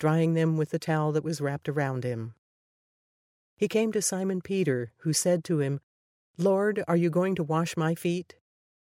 drying them with the towel that was wrapped around him. He came to Simon Peter, who said to him, Lord, are you going to wash my feet?